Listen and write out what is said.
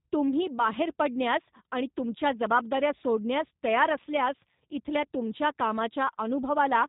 तुम्ही बाहेर पडण्यास आणि तुमच्या जबाबदाऱ्या सोडण्यास तयार असल्यास इथल्या तुमच्या कामाच्या अनुभवाला